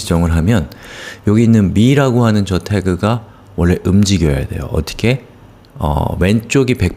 지정을 하면 여기 있는 미라고 하는 저 태그가 원래 움직여야 돼요. 어떻게? 어, 왼쪽이